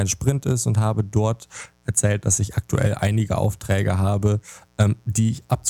Sprint ist und habe dort erzählt, dass ich aktuell einige Aufträge habe, ähm, die ich